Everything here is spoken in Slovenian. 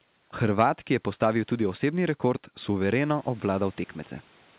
Hrvat, ki je postavil tudi osebni rekord, suvereno obvladal tekmece.